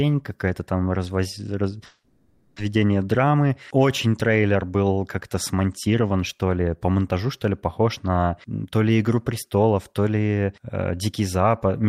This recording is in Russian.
какая-то там развоз... раз... разведение драмы. Очень трейлер был как-то смонтирован, что ли, по монтажу, что ли, похож на то ли «Игру престолов», то ли Э, Дикий Запад,